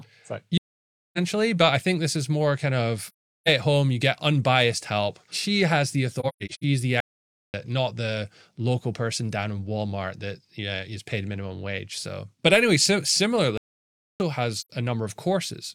it's like you potentially, but I think this is more kind of at home, you get unbiased help. She has the authority; she's the that not the local person down in Walmart that you know, is paid minimum wage. So, but anyway, so similarly, has a number of courses.